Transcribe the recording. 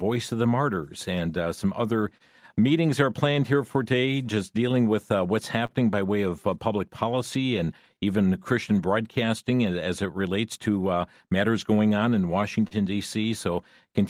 Voice of the Martyrs and uh, some other. Meetings are planned here for today, just dealing with uh, what's happening by way of uh, public policy and even Christian broadcasting as it relates to uh, matters going on in Washington, D.C. So